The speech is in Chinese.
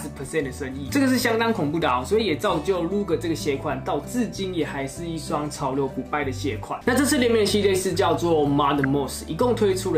十 percent 的生意，这个是相当恐怖的哦。所以也造就 l u g a 这个鞋款到至今也还是一双潮流不败的鞋款。那这次联名系列是叫做 Modern Moss，一共推出了